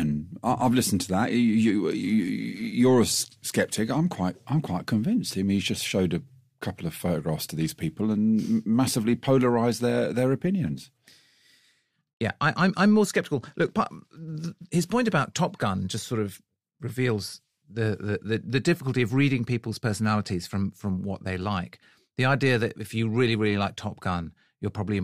I- have listened to that. You, you, are a skeptic. I'm quite, I'm quite convinced. I mean, he just showed a couple of photographs to these people and massively polarized their their opinions. Yeah, I, am I'm, I'm more skeptical. Look, his point about Top Gun just sort of reveals the, the, the, the difficulty of reading people's personalities from from what they like. The idea that if you really, really like Top Gun, you're probably a